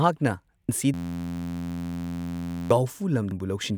ꯃꯍꯥꯛꯅ ꯑꯟꯁꯤꯗ ꯒꯥꯎꯐꯨ ꯂꯝꯗꯝꯕꯨ ꯂꯧꯁꯤꯟꯈꯤ꯫